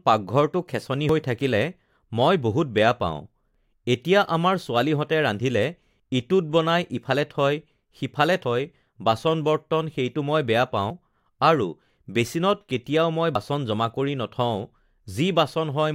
পাকঘৰটো খেছনি হৈ থাকিলে মই বহুত বেয়া পাওঁ এতিয়া আমাৰ ছোৱালীহঁতে ৰান্ধিলে ইটোত বনাই ইফালে থয় সিফালে থয় বাচন-বৰ্তন সেইটো মই বেয়া পাওঁ আৰু বেচিনত কেতিয়াও মই বাচন জমা কৰি নথওঁ যি বাচন হয়